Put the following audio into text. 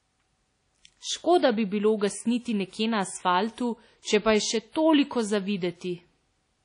Škoda bi bilo ugasniti nekje na asfaltu, če pa je še toliko za videti!